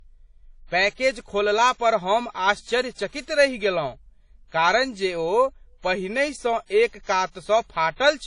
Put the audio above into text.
package खोलला पर हम आश्चर्यचकित रहि गेलहुँ कारण जे ओ पहिनेसँहि एक कातसँ फाटल